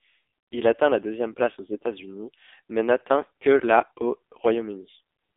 Il atteint la deuxième place aux États-Unis, mais n'atteint que la au Royaume-Uni.